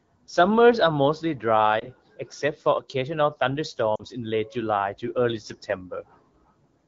Summers are mostly dry, except for occasional thunderstorms in late July to early September.